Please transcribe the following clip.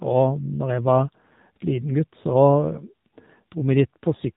Og når jeg var liten gutt, så dro vi dit på sykkel.